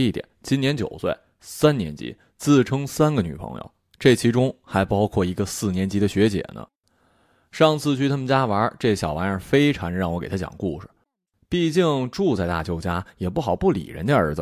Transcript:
弟弟今年九岁，三年级，自称三个女朋友，这其中还包括一个四年级的学姐呢。上次去他们家玩，这小玩意儿非缠着让我给他讲故事，毕竟住在大舅家也不好不理人家儿子